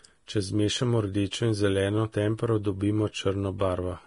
Če zmešamo rdečo in zeleno tempero, dobimo črno barvo.